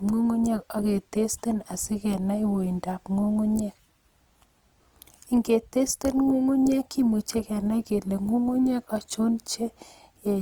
ngungunyek ak kepiman uindab ngungunyek. Ingetesten ngungunyek kimuche kenai kele ngungunyek achon